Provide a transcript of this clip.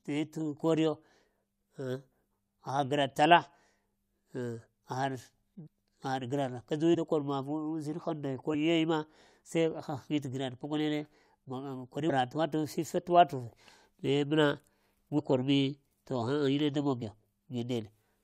koriyo, aha graɗ tala ah-ahɗ graɗa kadzuwi da, se han-higi tə graɗ pakuneɗe kwarin-kwara tə watəv, fifa tə watev naye məna gu kor-nu to, aghŋ naya da mogiya ge ndeɗe,